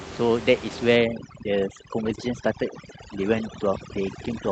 so that is where the conversation started they went to our they came to our house